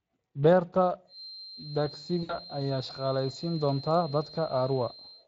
Beerta tagsiga ayaa shaqaaleysiin doonta dadka Arua.